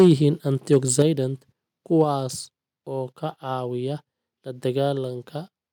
leeyihiin antioxidants, kuwaas oo ka caawiya la dagaalanka